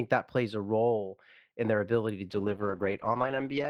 that plays a role in their ability to deliver a great online MBA.